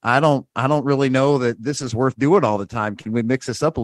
I don't, I don't really know that this is worth doing all the time. Can we mix this up a